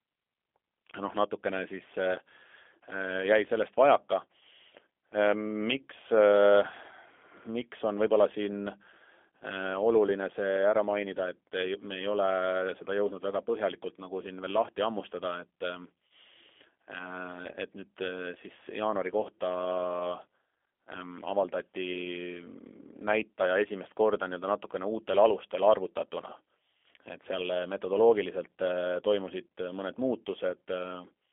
noh, natukene siis jäi sellest vajaka Äh, miks, äh, miks on võib-olla siin äh, oluline see ära mainida, et me ei ole seda jõudnud väga põhjalikult nagu siin veel lahti hammustada, et et nüüd siis jaanuari kohta ähm, avaldati näitaja esimest korda nii-öelda natukene uutel alustel arvutatuna. et seal metodoloogiliselt toimusid mõned muutused